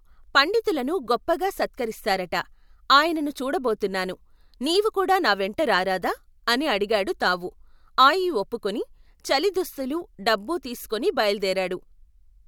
పండితులను గొప్పగా సత్కరిస్తారట, ఆయనను చూడబోతున్నాను, నీవుకూడా నావెంట రారాదా, అని అడిగాడు తావూ, ఆయీ ఒప్పుకుని, చలి దుస్తులూ, డబ్బూ తీసుకుని బయలుదేరాడు.